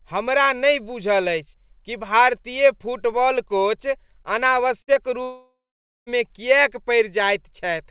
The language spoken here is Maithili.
हमरा नहि बुझल अछि कि भारतीय फुटबॉल कोच अनावश्यक किएक पड़ि जाएत छथि।